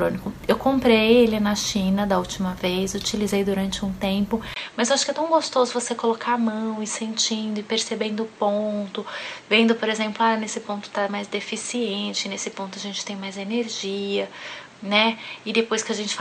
Eu comprei ele na China da última vez, utilizei durante um tempo, mas eu acho que é tão gostoso você colocar a mão e sentindo e percebendo o ponto, vendo, por exemplo, ah, nesse ponto está mais deficiente, nesse ponto a gente tem mais energia né? E depois que a gente